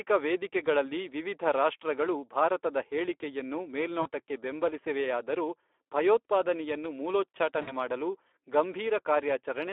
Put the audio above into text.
ವೇದಿಕೆಗಳಲ್ಲಿ ವಿವಿಧ ರಾಷ್ಟ್ರಗಳು ಭಾರತದ ಹೇಳಿಕೆಯನ್ನು ಮೇಲ್ನೋಟಕ್ಕೆ ಬೆಂಬಲಿಸಿವೆಯಾದರೂ ಭಯೋತ್ಪಾದನೆಯನ್ನು ಮೂಲೋಛ್ಚಾಟನೆ ಮಾಡಲು ಗಂಭೀರ ಕಾರ್ಯಾಚರಣೆ